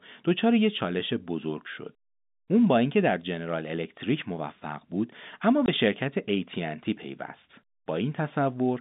دچار یه چالش بزرگ شد اون با اینکه در جنرال الکتریک موفق بود اما به شرکت AT&T پیوست این تصور